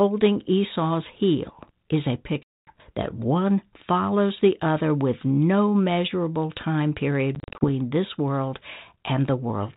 holding Esau's heel is a picture that one follows the other with no measurable time period between this world and the world